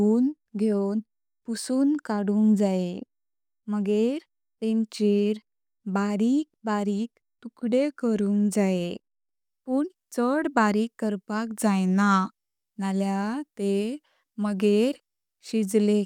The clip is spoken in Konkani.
धुवन घेवुन पुशुन कडुंक जायें मागेर तेंचेर बारिक बारिक तुकडे कडुंक जायें पण चड बारिक करपाक जाईना नळया तेह मागेर शिजले